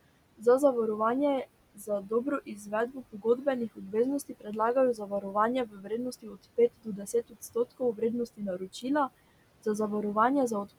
Za zavarovanje za dobro izvedbo pogodbenih obveznosti predlagajo zavarovanje v vrednosti od pet do deset odstotkov vrednosti naročila, za zavarovanje za